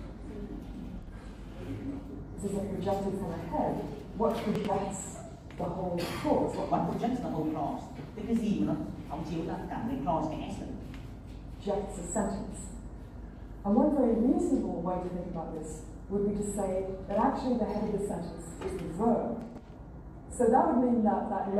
projects the whole clause. What one projects the whole clause. Because even gì mà nó phóng chiếu ra cả cái clause cái S Projects a sentence. And one very reasonable way to think about this would be to say that actually the head of the sentence is the verb. So that would mean that that